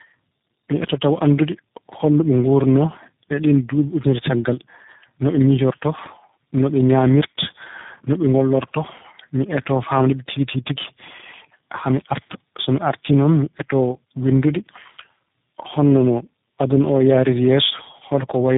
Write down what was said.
Mi etoto tawa anndude hono ɓe ngooruno e ɗiin duuɓi ujunere caggal: no ɓe miijirto, no ɓe ñaamirta, no ɓe ngollorto. Mi eto faamde ɓe tigi tigi haa mi arta. So mi artii noon, mi etoo winndude holno no aduna o yahriri yeeso, holko